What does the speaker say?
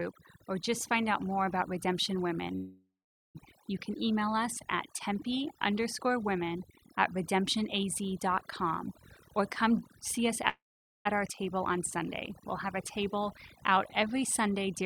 or just find out more about Redemption Women, you can email us at tempe underscore women at redemptionaz.com or come see us at our table on Sunday. We'll have a table out every Sunday